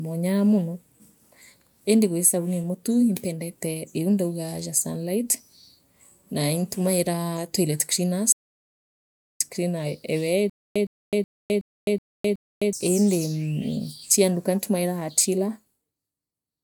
mwanya mono indi gwi sabuni ee mutu impendete iu ndauga ya sunlight naiitumairaa toilet cleaners cleaner ewe iindi mmh chia nduka ntumairaa hatila